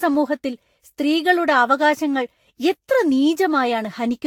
സമൂഹത്തിൽ സ്ത്രീകളുടെ അവകാശങ്ങൾ എത്ര നീചമായാണ് ഹനിക്കുന്നത്!